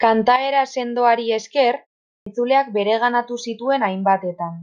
Kantaera sendoari esker, entzuleak bereganatu zituen hainbatetan.